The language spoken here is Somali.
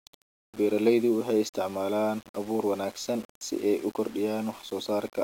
Beeraleydu waxay isticmaalaan abuur wanaagsan si ay u kordhiyaan wax-soo-saarka.